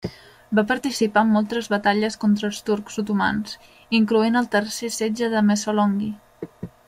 Va participar en moltes batalles contra els turcs otomans incloent el tercer Setge de Mesolongi.